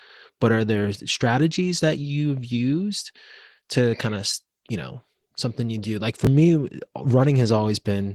but are there strategies that you've used to kind of you know something you do? Like for me, running has always been